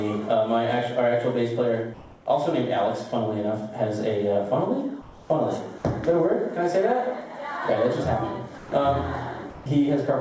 me. Uh, my actual, our actual bass player, also named Alex, funnily enough, has a uh, funnily, funnily. Is that a word? Can I say that? Yeah, that just happened. Um, he has carpal